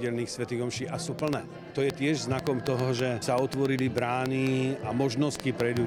nedelných svetých omší a sú plné. To je tiež znakom toho, že sa otvorili brány a možnosti pre